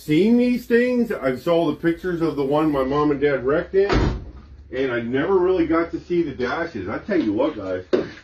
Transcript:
seen these things. I saw the pictures of the one my mom and dad wrecked in, and I never really got to see the dashes. I tell you what, guys,